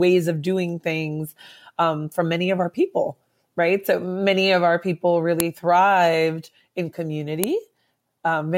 ways of doing things um, from many of our people right? So many of our people really thrived in community. Um,